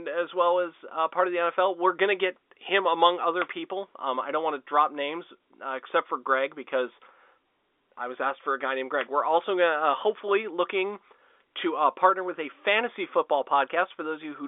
as well as uh, part of the NFL. We're gonna get him among other people. Um, I don't want to drop names except for Greg because I was asked for a guy named Greg. We're also gonna hopefully looking to uh, partner with a fantasy football podcast for those of you who